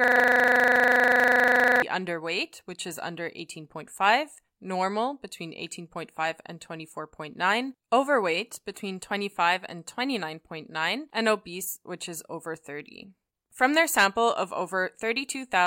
the underweight, which is under 18.5, normal between 18.5 and 24.9, overweight between 25 and 29.9, and obese, which is over 30. From their sample of over